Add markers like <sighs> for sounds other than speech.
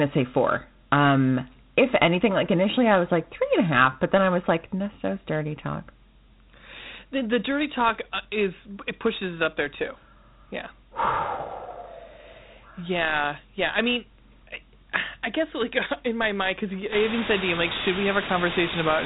say four. Um, if anything, like initially I was like three and a half, but then I was like Nesto's dirty talk. The, the dirty talk uh, is it pushes it up there too. Yeah. <sighs> yeah, yeah. I mean, I guess like <laughs> in my mind, because I even said to you, I'm like, should we have a conversation about